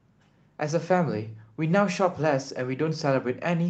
as a family we now shop less and we don't celebrate any